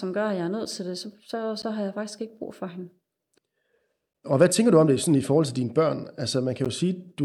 som gør, at jeg er nødt til det, så, så, så har jeg faktisk ikke brug for hende. Og hvad tænker du om det sådan i forhold til dine børn? Altså man kan jo sige, du